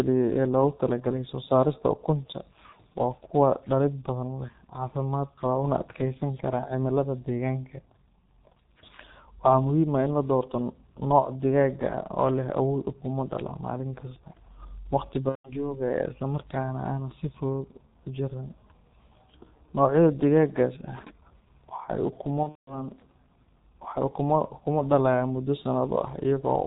taliyay ee loogu tala galay soo saarista ukunta waa kuwa dhalid badan leh, caafimaad qaba, una adkeysan kara cimilada deegaanka. Waxaa muhiim ah in la doorto nooc digaag ah oo leh awood ukumo dhala maalin kasta, waqti badan joogaya isla markaana aan si fudud u jiran. Noocyada digaaggaas ah waxay ukumo dhalayaan muddo sanado ah iyagoo